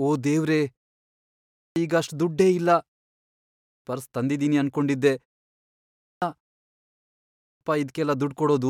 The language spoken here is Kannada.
ಓ ದೇವ್ರೇ! ಈಗ ಅಷ್ಟ್ ದುಡ್ಡೇ ಇಲ್ಲ, ಪರ್ಸ್ ತಂದಿದೀನಿ ಅನ್ಕೊಂಡಿದ್ದೆ. ಹೇಗಪ್ಪ ಇದ್ಕೆಲ್ಲ ದುಡ್ಡ್ ಕೊಡೋದು?